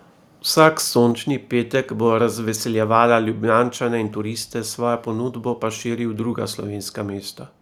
Vsak sončni petek bo razveseljevala Ljubljančane in turiste, svojo ponudbo pa širi v druga slovenska mesta.